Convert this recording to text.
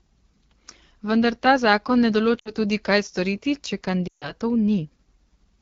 Vendar ta zakon ne določa tudi, kaj storiti, če kandidatov ni.